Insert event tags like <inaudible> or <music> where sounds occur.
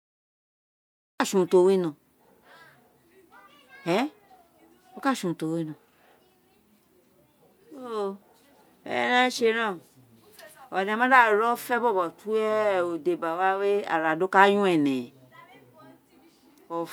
kasé urun ti o wini <hesitation> <noise> o káà sé urun ti o wino so, eyi ewe sé ren o, ẹnẹ ma da ruofẹ bọbọ to <hesitation> odé gba wa wé ara dio ka yon ẹnẹ <noise>